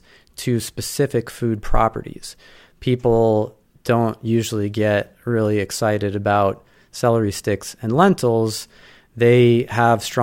to specific food properties. People don't usually get really excited about celery sticks and lentils. They have strong